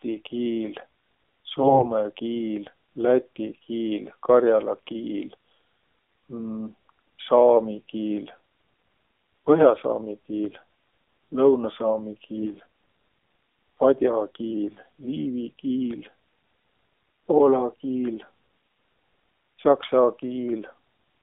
kiil, soomõ kiil, läti kiil, kar'ala kiil, saami kiil, põh'asaami kiil, lõunõsaami kiil, vad'a kiil, liivi kiil, poola kiil, s'aksa kiil.